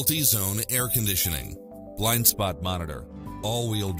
multi-zone air conditioning, blind spot monitor, all-wheel